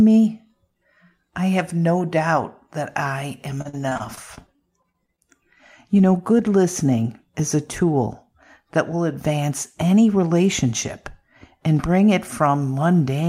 me, I have no doubt that I am enough. You know, good listening is a tool that will advance any relationship and bring it from mundane